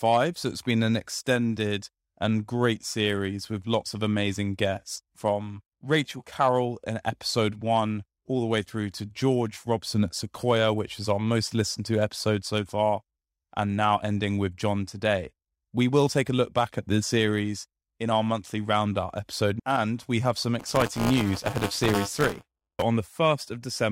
25, so it's been an extended and great series with lots of amazing guests from Rachel Carroll in episode one, all the way through to George Robson at Sequoia, which is our most listened to episode so far, and now ending with John today. We will take a look back at the series in our monthly roundup episode, and we have some exciting news ahead of series three. On the 1st of December,